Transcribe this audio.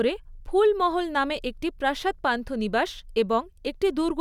ফুল মহল নামে একটি প্রাসাদ পান্থনিবাস এবং একটি দুর্গ